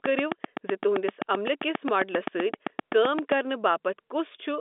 کٔرِو زِ تُہنٛدِس عملہٕ کِس ماڈلَس سۭتۍ کٲم کرنہٕ باپتھ کُس چھُ